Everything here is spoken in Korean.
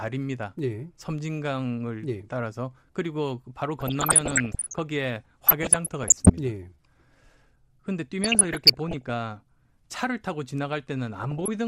다리입니다. 네. 예. 섬진강을 네. 따라서 그리고 바로 건너면은 거기에 화개장터가 있습니다. 그런데 뛰면서 이렇게 보니까 차를 타고 지나갈 때는 안 보이던